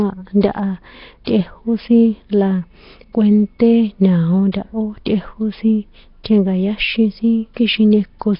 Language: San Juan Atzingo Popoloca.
a ntaha tꞌejó sin la kuenté ña̱o ntahó tꞌejó sin tjenka̱yáxin sin kixin nieko